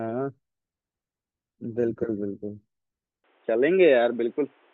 हाँ बिल्कुल बिल्कुल चलेंगे यार बिल्कुल